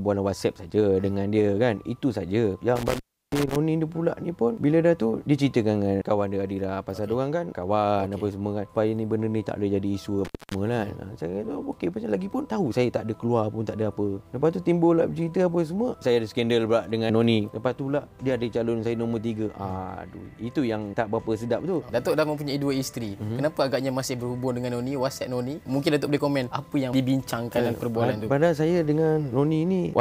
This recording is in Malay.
perbualan whatsapp saja dengan dia kan itu saja yang Oni dia pula ni pun bila dah tu dia ceritakan dengan kawan dia Adira pasal okay. diorang kan kawan okay. apa semua kan supaya ni benda ni tak ada jadi isu semua kan saya kata oh, okey pasal lagi pun tahu saya tak ada keluar pun tak ada apa lepas tu timbul lah cerita apa semua saya ada skandal skandal pula dengan Noni. Lepas tu pula dia ada calon saya nombor tiga. aduh, itu yang tak berapa sedap tu. Datuk dah mempunyai dua isteri. Mm-hmm. Kenapa agaknya masih berhubung dengan Noni? WhatsApp Noni? Mungkin Datuk boleh komen apa yang dibincangkan eh, dalam perbualan tu. Padahal saya dengan Noni ni